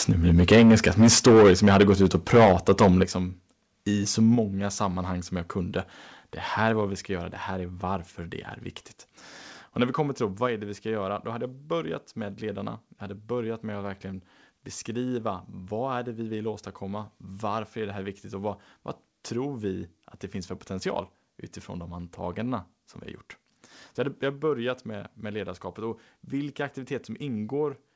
nu blir det mycket engelska, min story som jag hade gått ut och pratat om liksom i så många sammanhang som jag kunde. Det här är vad vi ska göra, det här är varför det är viktigt. Och när vi kommer till då, vad är det vi ska göra? Då hade jag börjat med ledarna. Jag hade börjat med att verkligen beskriva vad är det vi vill åstadkomma? Varför är det här viktigt och vad, vad tror vi att det finns för potential utifrån de antagandena som vi har gjort? Så jag har börjat med, med ledarskapet och vilka aktiviteter som ingår